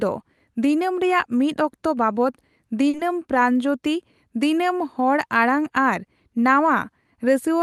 ᱫᱚ ᱫᱤᱱᱟᱹᱢ ᱨᱮᱭᱟᱜ ᱢᱤᱫᱚᱠᱛᱚ ᱵᱟᱵᱚᱛ, ᱫᱤᱱᱟᱹᱢ ᱯᱨᱟᱱᱡᱳᱛᱤ, ᱫᱤᱱᱟᱹᱢ ᱦᱚᱲ ᱟᱲᱟᱝ ᱟᱨ ᱱᱟᱣᱟ ᱨᱟᱹᱥᱣᱟᱱ